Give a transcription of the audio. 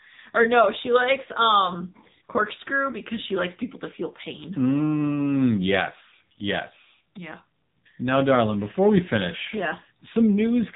Or no, she likes um corkscrew because she likes people to feel pain. Mm, yes. Yes. Yeah. Now, darling, before we finish, yeah. some news